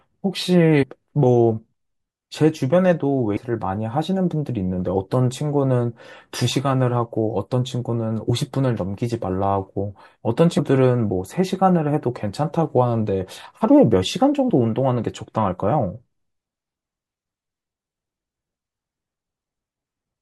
혹시 뭐 제 주변에도 웨이트를 많이 하시는 분들이 있는데 어떤 친구는 2시간을 하고 어떤 친구는 50분을 넘기지 말라 하고 어떤 친구들은 뭐 3시간을 해도 괜찮다고 하는데 하루에 몇 시간 정도 운동하는 게 적당할까요?